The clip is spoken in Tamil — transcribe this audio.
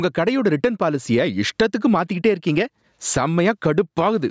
உங்க கடையோட ரிட்டர்ன் பாலிசிய இஷ்டத்துக்கு மாத்திக்கிட்டே இருக்கீங்க! செமையா கடுப்பாகுது.